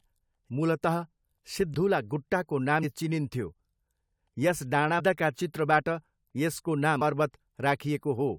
मूलतः सिद्धशिला सिद्धुला गुट्टाको नामले चिनिन्थ्यो, यस डाँडामा सिद्धका चित्रबाट यसको नाम पर्वत राखिएको हो।